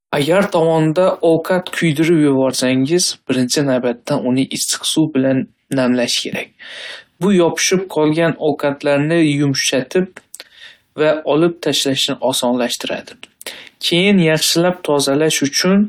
Agar tovonda ovqat kuydirib yuborsangiz, birinchi navbatda, uni issiq suv bilan namlash kerak. Bu yopishib qolgan ovqatlarni yumshatib va olib tashlashni osonlashtiradi. Keyin, yaxshilab tozalash uchun